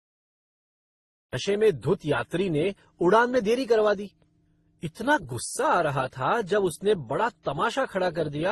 नशे में धुत यात्री ने उड़ान में देरी करवा दी। इतना गुस्सा आ रहा था जब उसने बड़ा तमाशा खड़ा कर दिया